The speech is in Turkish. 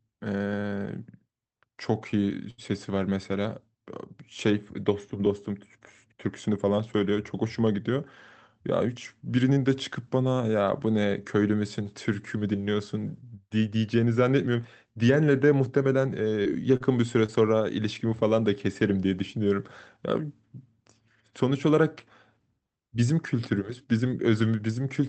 Ee, çok iyi sesi var mesela. Şey dostum dostum türküsünü falan söylüyor. Çok hoşuma gidiyor. Ya hiç birinin de çıkıp bana ya bu ne köylü müsün, türkü mü dinliyorsun di- diyeceğini zannetmiyorum. Diyenle de muhtemelen e, yakın bir süre sonra ilişkimi falan da keserim diye düşünüyorum. Ya sonuç olarak bizim kültürümüz, bizim özümüz, bizim